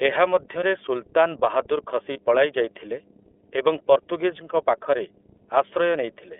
ଏହାମଧ୍ୟରେ ସୁଲତାନ ବାହାଦୁର ଖସି ପଳାଇଯାଇଥିଲେ ଏବଂ ପର୍ତ୍ତୁଗୀଜ୍‌ଙ୍କ ପାଖରେ ଆଶ୍ରୟ ନେଇଥିଲେ ।